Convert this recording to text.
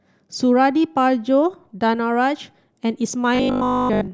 Suradi Parjo Danaraj and Ismail Marjan